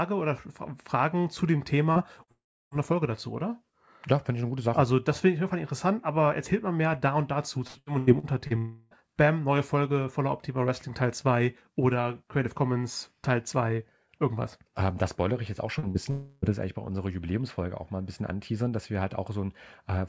oder Fra Fragen zu dem Thema und eine Folge dazu, oder? Ja, finde ich eine gute Sache. Also das finde ich auf jeden Fall interessant, aber erzählt man mehr da und dazu, zu dem und dem Unterthema, bam, neue Folge voller Optima Wrestling Teil 2 oder Creative Commons Teil 2 irgendwas. Ähm, das spoilere ich jetzt auch schon ein bisschen, wollte es eigentlich bei unserer Jubiläumsfolge auch mal ein bisschen anteasern, dass wir halt auch so ein, äh,